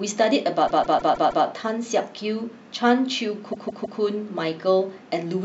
we studied about Tan Siak Kew Chan Chew Koon Michael and Louis